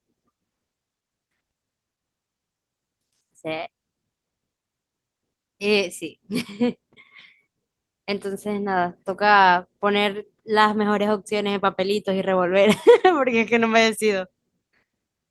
Sí, eh, sí. Entonces, nada, toca poner las mejores opciones en papelitos y revolver, porque es que no me decido.